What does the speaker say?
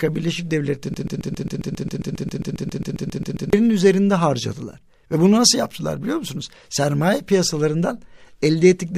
Birleşik Devletleri'nde gelirlerin üzerinde harcadılar. Ve bunu nasıl yaptılar biliyor musunuz? Sermaye piyasalarından elde ettikleri